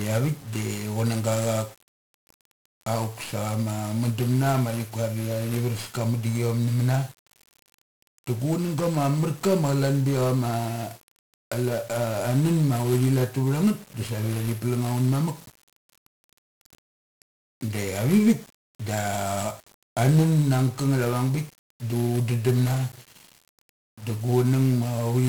a vik de a chunanga acha auk. Auk sa chama mundum na mathi kuaria thi varas ka mudichiam nama na, du chunanag ga ma marka ma cala n beia ama alat anun ma uthi lotu vtha ngeth da sa tah ve thi plung aun mamuk da aivivik da annun ang kangeth avangbik du un dun dun na da chunnng ma